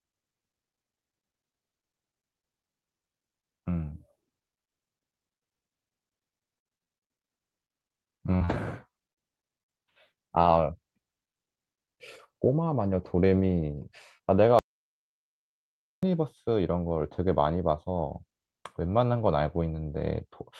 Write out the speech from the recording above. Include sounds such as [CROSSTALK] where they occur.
응. 응. [LAUGHS] 아, 꼬마 마녀 도레미. 아, 내가 투니버스 이런 걸 되게 많이 봐서 웬만한 건 알고 있는데, 도-